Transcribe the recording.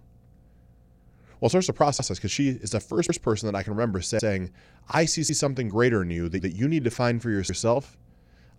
Well, it starts the process because she is the first person that I can remember saying, I see something greater in you that you need to find for yourself.